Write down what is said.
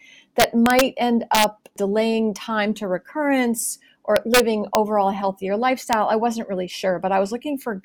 that might end up delaying time to recurrence or living overall healthier lifestyle. I wasn't really sure, but I was looking for